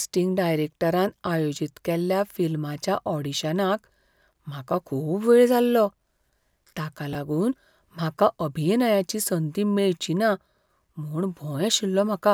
Casting डायरॅक्टरान आयोजीत केल्ल्या फिल्माच्या ऑडिशनाक म्हाका खूब वेळ जाल्लो, ताका लागून म्हाका अभिनयाची संद मेळची ना म्हूण भंय आशिल्लो म्हाका.